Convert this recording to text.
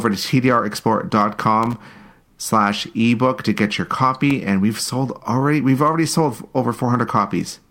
to tdrexplorer.com slash ebook to get your copy. And we've sold already, we've already sold over 400 copies.